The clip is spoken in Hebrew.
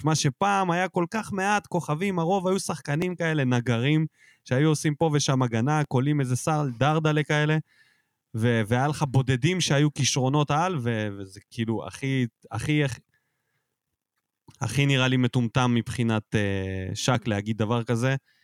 מה שפעם היה כל כך מעט כוכבים, הרוב היו שחקנים כאלה נגרים, שהיו עושים פה ושם הגנה, קולים איזה סל דרדלה כאלה, ו- והיה לך בודדים שהיו כישרונות על, ו- וזה כאילו הכי, הכי, הכי נראה לי מטומטם מבחינת uh, שק להגיד דבר כזה.